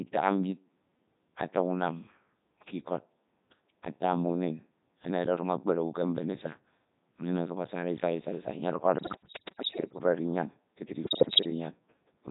itaha mbid ata unam k'ikọd ata mme umen enehede ọduñ ekpere owu ke mben esa mme unen ọsuk asari asari isari ika ko enye ọduk edibe esi ekpib oro inyan ke etiri ifuo nsie oro isi etin ifuo nsie oro inyan